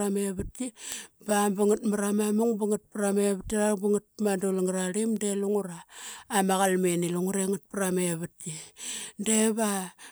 mevatki ba, ba ngat mra ma mung ba ngat pra mevatki rarlang, ba ngat pa ma dul ngararlim de lungura ama qalmin i lungure qurli ngat pra mevatki. Deva